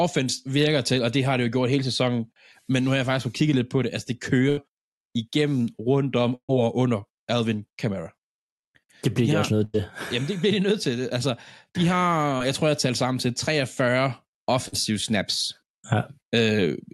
offense virker til, og det har det jo gjort hele sæsonen, men nu har jeg faktisk fået kigget lidt på det, altså det kører igennem, rundt om, over og under Alvin Kamara. Det bliver de, de har, også nødt til. Jamen, det bliver de nødt til. Altså, de har, jeg tror, jeg talte sammen til 43 offensive snaps ja. øh,